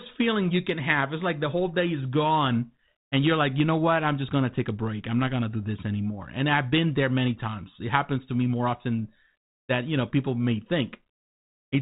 feeling you can have it's like the whole day is gone and you're like you know what i'm just gonna take a break i'm not gonna do this anymore and i've been there many times it happens to me more often that you know people may think it